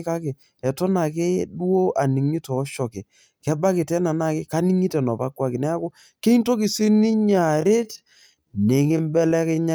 kake, eton ake duoo aningito oshoke. kebaiki tena naaji kaningito enapake. neeku kintoki sii ninye aret nikibelekenyaki